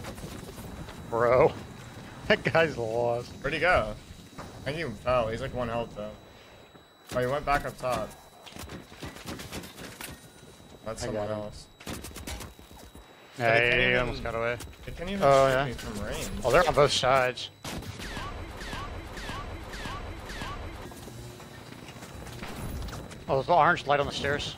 bro. That guy's lost. Where'd he go? I think he fell. He's like one health though. Oh, he went back up top. That's someone else. Yeah, hey, yeah, almost got away. They can't even oh, yeah. me from range. Oh, they're on both sides. Oh, there's the orange light on the stairs.